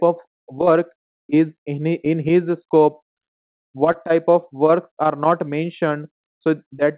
of work is in, in his scope what type of works are not mentioned so that